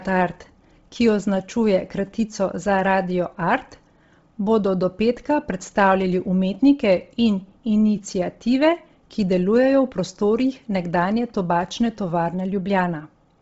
Radart, ki označuje kratico za Radio Art, bodo do petka predstavljali umetnike in iniciative, ki delujejo v prostorih nekdanje Tobačne tovarne Ljubljana.